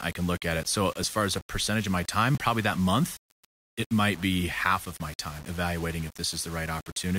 I can look at it. So as far as a percentage of my time, probably that month it might be half of my time evaluating if this is the right opportunity.